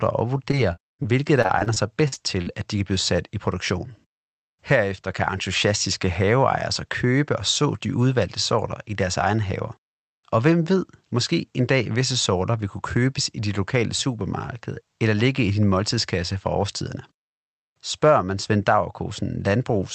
og vurdere, hvilke der egner sig bedst til, at de kan blive sat i produktion. Herefter kan entusiastiske haveejere så købe og så de udvalgte sorter i deres egen haver. Og hvem ved, måske en dag visse sorter vil kunne købes i de lokale supermarked eller ligge i din måltidskasse for årstiderne. Spørger man Svend Dagerkosen, landbrugs-